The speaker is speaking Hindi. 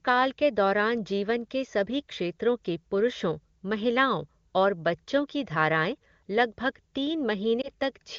के दौरान जीवन के सभी क्षेत्रों के पुरुषों, महिलाओं और बच्चों की धाराएँ लगभग तीन महीने तक